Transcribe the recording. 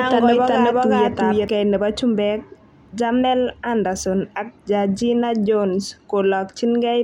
Tangoita nepo katuiyet ap gei nepo chumbeek:Jamel Anderson ak Gergina Jones kolakchigei